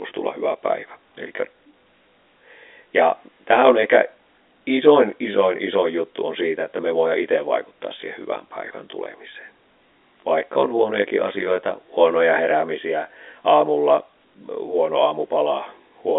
tulla hyvä päivä. Elikkä, ja tämä on ehkä isoin, isoin, isoin juttu on siitä, että me voidaan itse vaikuttaa siihen hyvän päivän tulemiseen. Vaikka on huonojakin asioita, huonoja heräämisiä aamulla, huono aamupala, huono